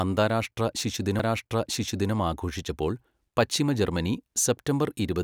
അന്താരാഷ്ട്ര ശിശുദിനം ആഘോഷിച്ചപ്പോൾ, പശ്ചിമ ജർമ്മനി സെപ്റ്റംബർ